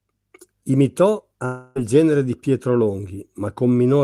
Imitò il genere di Pietro Longhi ma con minore